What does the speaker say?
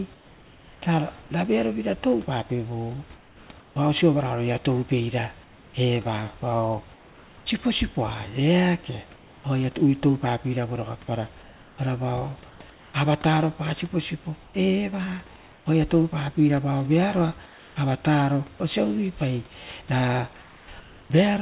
roia toupave eva vao siposipo eake oaia toupapeira vonogaparo. Oravao avataro pa siposipo. Eva oa ia toupapera eva vao veavoa aotam osia uvuipa